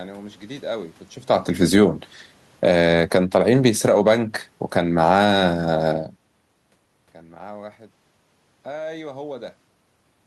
ومش جديد قوي كنت شفته على التلفزيون آه، كان طالعين بيسرقوا بنك وكان معاه كان معاه واحد ايوه هو ده